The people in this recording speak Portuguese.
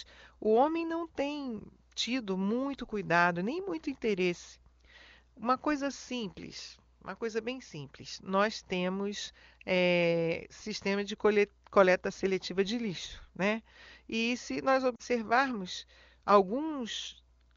o homem não tem tido muito cuidado, nem muito interesse. Uma coisa simples, uma coisa bem simples. Nós temos é, sistema de coleta seletiva de lixo, né? E se nós observarmos, alguns,